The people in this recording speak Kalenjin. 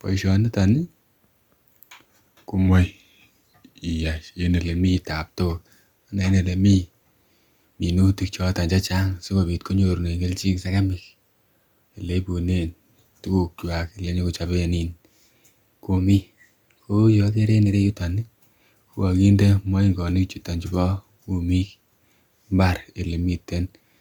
boishoniton komoe iyai en elemi taptok anan en elemi minutik choton chechang sikobit konyorunen keljin sekemik eleibunen tukukwak elenyokochoben ii kumik kou yu okere en yuton kokokinde moingonik chuto chubo kumik